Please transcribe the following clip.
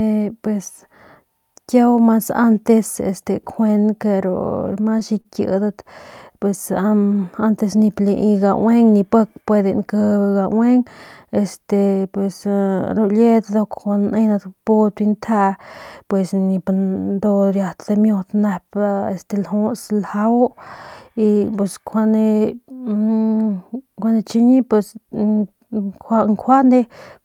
pues kiau mas antes kjuenk ru mas xikidat pues antes nip lai gaeng ni pik puede nkiji gaueng este ru liedat nduk nendat pudat biu ntjee pues nip ndu dimiut nep ljus ljau y njuande chiñi pus njuande